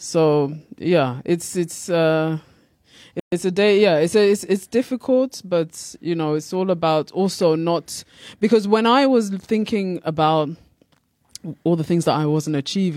so yeah, it's it's uh, it's a day. Yeah, it's a, it's it's difficult, but you know it's all about also not because when I was thinking about all the things that I wasn't achieving,